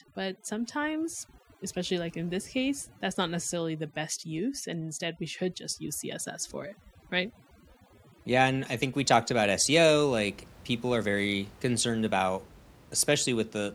but sometimes especially like in this case that's not necessarily the best use and instead we should just use css for it right yeah, and I think we talked about SEO. Like people are very concerned about, especially with the